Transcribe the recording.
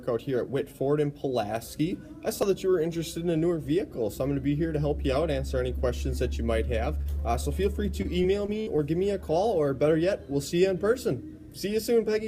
out here at Witt Ford and Pulaski. I saw that you were interested in a newer vehicle, so I'm going to be here to help you out, answer any questions that you might have. Uh, so feel free to email me or give me a call, or better yet, we'll see you in person. See you soon, Peggy.